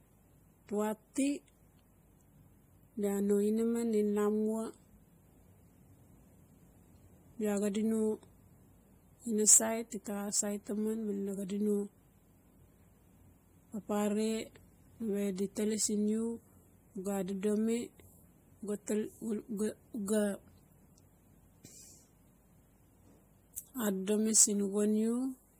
tuaa ti biano inaman di lamua bia xadino inasait dita xa asait taman xadi no papare nawe di tali siin u uga adodomi u ga adodomi siin wan u